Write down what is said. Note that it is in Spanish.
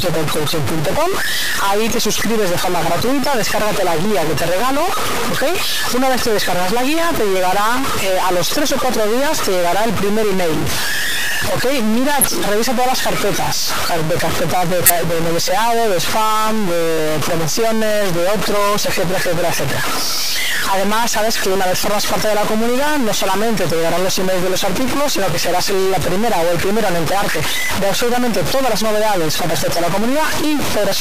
Ahí te suscribes de forma gratuita, descárgate la guía que te regalo ¿ok? Una vez te descargas la guía, te llegará, eh, a los tres o cuatro días, te llegará el primer email. ¿ok? Mira, revisa todas las carpetas, de carpetas de, de, no deseado, de spam, de promociones, de otros, etcétera, etcétera, etcétera. Además, sabes que una vez formas parte de la comunidad, no solamente te llegarán los emails de los artículos, sino que serás la primera o el primero en enterarte de absolutamente todas las novedades con respecto a la comunidad y podrás